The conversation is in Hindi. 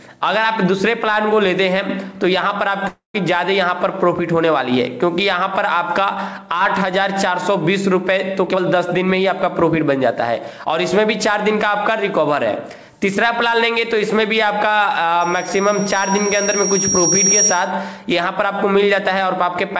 अगर आप दूसरे प्लान को लेते हैं तो यहाँ पर आपकी ज़्यादा यहाँ पर प्रॉफिट होने वाली है क्योंकि यहाँ पर आपका आठ हजार चार सौ बीस रुपये तो केवल दस दिन में ही आपका प्रॉफिट बन जाता है और इसमें भी चार दिन का आपका रिकवर है तीसरा प्लान लेंगे तो इसमें भी आपका मैक्सिमम चार दिन के अंदर में कुछ प्रॉफिट के साथ यहाँ पर आपको मिल जाता है और आपके